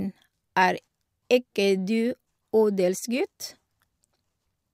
er ikke du odelsgutt?